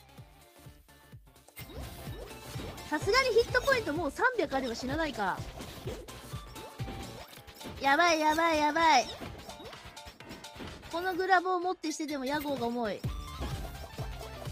さすがにヒットポイントもう300あれば死なないかやばいやばいやばいこのグラブを持ってしてでも屋号が重い